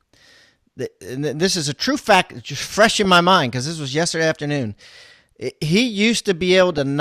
that this is a true fact, just fresh in my mind because this was yesterday afternoon. He used to be able to